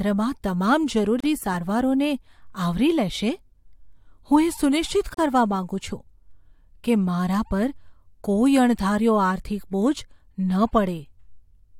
કેન્દ્રમાં તમામ જરૂરી સારવારોને આવરી લેશે? હું એ સુનિશ્ચિત કરવા માંગુ છું કે મારા પર કોઈ અણધાર્યો આર્થિક બોજ ન પડે.